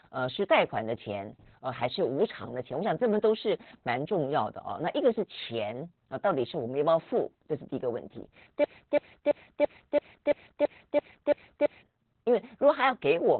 呃，是贷款的钱，呃，还是无偿的钱？我想这门都是蛮重要的哦。那一个是钱啊，到底是我们要不要付？这是第一个问题。第因为如果他要给我